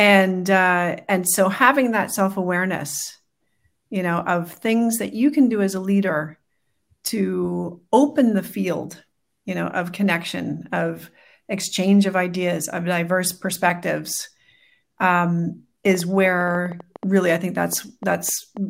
and uh, and so having that self awareness, you know, of things that you can do as a leader to open the field, you know, of connection, of exchange of ideas, of diverse perspectives, um, is where really i think that's that's